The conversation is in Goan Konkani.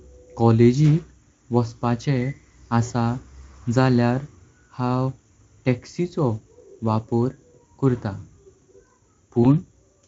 कॉलेजिक वपाषे आसा। झाल्यार हांव टैक्सिचो वापर करतात पण